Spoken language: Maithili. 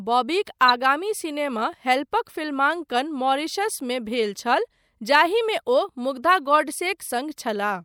बॉबीक आगामी सिनेमा 'हेल्प'क फिल्मांकन मॉरीशसमे भेल छल जाहिमे ओ मुग्धा गोडसेक सङ्ग छलाह।